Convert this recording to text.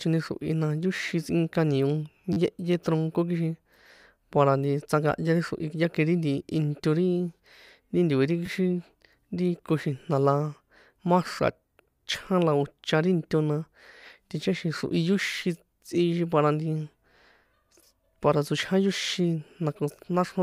choni xrohi na yóxin tsꞌinka ni̱o yéyé tronco kixin tsꞌankahya ri xrohi ya ke ri nti into ri, ri nṭo̱e ri xi ri koxi̱jna̱ la, má xra̱ chjan la o̱ cha ri nto na, ticháxi̱n xrohi yóxin tsꞌixin para nti para tsochjan yóxin la ko náxrjon